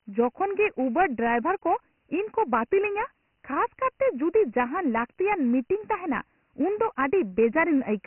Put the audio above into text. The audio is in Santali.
ᱡᱚᱠᱷᱚᱱ ᱜᱮ ᱩᱵᱟᱨ ᱰᱨᱟᱭᱵᱷᱟᱨ ᱠᱚ ᱤᱧ ᱠᱚ ᱵᱟᱹᱛᱤᱞᱤᱧᱟᱹ, ᱠᱷᱟᱥᱠᱟᱨᱛᱮ ᱡᱩᱫᱤ ᱡᱟᱦᱟᱱ ᱞᱟᱹᱠᱛᱤᱭᱟᱱ ᱢᱤᱴᱤᱝ ᱛᱟᱦᱮᱱᱟ ᱩᱱᱫᱚ ᱟᱹᱰᱤ ᱵᱮᱡᱟᱨᱤᱧ